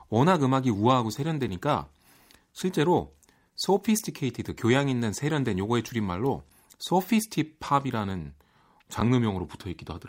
워낙 음악이 우아하고 세련되니까 실제로 소피스티케이티드 교양 있는 세련된 요거의 줄임말로 소피스티 팝이라는 장르명으로 붙어 있기도